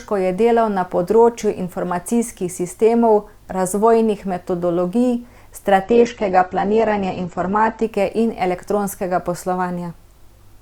je delal na področju informacijskih sistemov, razvojnih metodologij, strateškega planiranja informatike in elektronskega poslovanja.